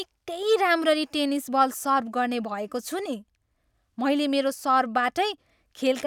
निकै राम्ररी tennis ball serve गर्ने भएको छु नि। मैले मेरो सर्भबाटै खेलका